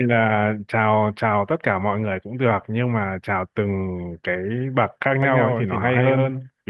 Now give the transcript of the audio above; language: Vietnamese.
là chào chào tất cả mọi người cũng được nhưng mà chào từng cái bậc khác nhau ấy thì nó hay hơn vì người